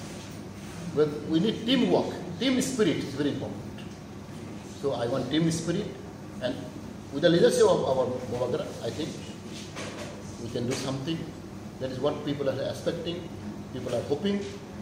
Together we need team work Team spirit is very important. So I want team spirit and with the leadership of our Movagra, I think we can do something. That is what people are expecting, people are hoping.